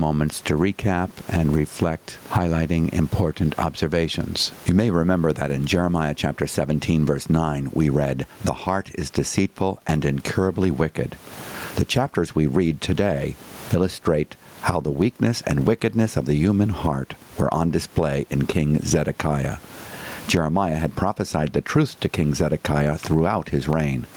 moments to recap and reflect, highlighting important observations. You may remember that in Jeremiah chapter 17 verse 9 we read, "The heart is deceitful and incurably wicked." The chapters we read today illustrate how the weakness and wickedness of the human heart were on display in King Zedekiah. Jeremiah had prophesied the truth to King Zedekiah throughout his reign.